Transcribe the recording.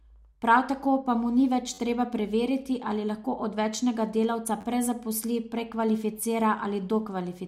Prav tako pa mu ni več treba preveriti, ali lahko odvečnega delavca prezaposli, prekvalificira ali dokvalificira.